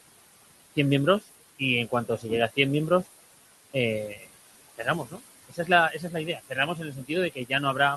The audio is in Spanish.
100 miembros y en cuanto se llegue a 100 miembros, eh, cerramos, ¿no? Esa es, la, esa es la idea. Cerramos en el sentido de que ya no habrá más